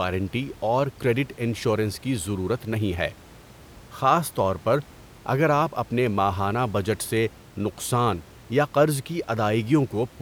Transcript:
warranty اور credit insurance کی ضرورت نہیں ہے، خاص طور پر اگر آپ اپنے ماہانہ بجٹ سے نقصان یا قرض کی ادائیگیوں کو